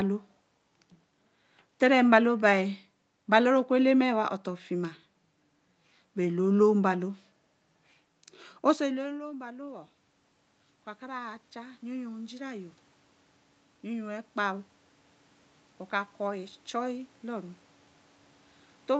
mbulo, tɛrɛ̄ mbalo-bi mbalo-re oku Eleme wafiima bee lolo-mbalo. Osō lolo-mbalo ukacha-ja nyuyu njira-oh yuyu ɛ̄gbaaoh we kɔ̄u ɛchuū looh, ntōwa